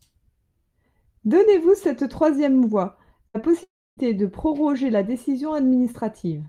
Donnez-vous cette troisième voie : la possibilité de proroger la décision administrative.